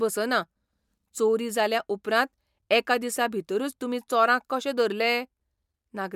बसना. चोरी जाल्या उपरांत एका दिसा भितरूच तुमी चोरांक कशें धरलें? नागरीक